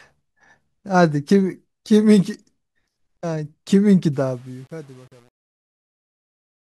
Hadi kim kimin Ha, kiminki daha büyük? Hadi bakalım. Hadi.